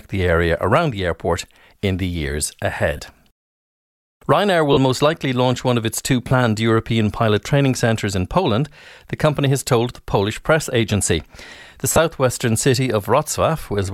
the area around the airport in the years ahead. Ryanair will most likely launch one of its two planned European pilot training centres in Poland, the company has told the Polish press agency. The southwestern city of Wrocław was